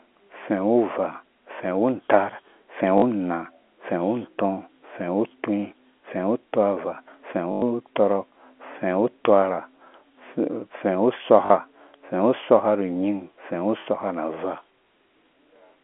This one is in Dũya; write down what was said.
ufɛ uwu vaa ufɛ wu untaar ufɛ wu unna ufɛ wu untɔɔ ufɛ wutɔi ufe wu tɔɔvaa ufe wu tɔrɔk ufe wu utɔɔrhe ufɛ wu usokka ufɛ wu usɔkka ru nying ufɛ. wu usɔkka ra avaa